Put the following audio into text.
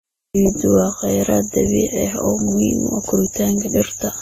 Ciiddu waa kheyraad dabiici ah oo muhiim u ah koritaanka dhirta.